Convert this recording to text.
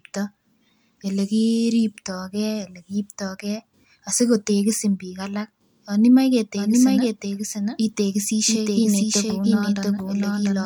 chepto elekiriptogee, elekiiptogee asikotegisin biik alak yon imoe ketegisin ih, itegisisie kinete kounondon ih